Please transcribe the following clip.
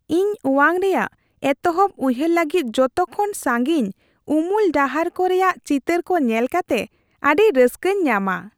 ᱤᱧ ᱚᱣᱟᱝ ᱨᱮᱭᱟᱜ ᱮᱛᱚᱦᱚᱵ ᱩᱭᱦᱟᱹᱨ ᱞᱟᱹᱜᱤᱫ ᱡᱚᱛᱚ ᱠᱷᱚᱱ ᱥᱟᱸᱜᱤᱧ ᱩᱢᱩᱞ ᱰᱟᱦᱟᱨ ᱠᱚ ᱨᱮᱭᱟᱜ ᱪᱤᱛᱟᱹᱨ ᱠᱚ ᱧᱮᱞ ᱠᱟᱛᱮ ᱟᱹᱰᱤ ᱨᱟᱹᱥᱠᱟᱹᱧ ᱧᱟᱢᱟ ᱾